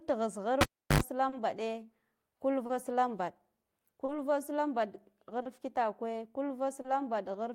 kultighisgharf vas lambaɗe, kulvaslam baɗ, kulgaslambadgharfkitakwe, kulvaslambaɗgharfmitse,